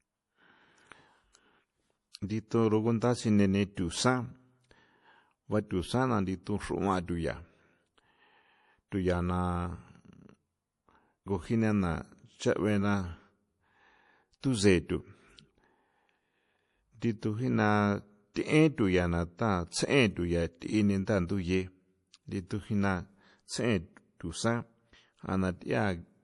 Ndithu rugunda sine ni thunsan, gua thunsan na ndithu xruan thuya thuya na nguji nena cha'bena thu sethu thithu jina th'etuya na tha tsje thuya th'ina nda nduye ndithu jina ts'en thunsan a na th'ia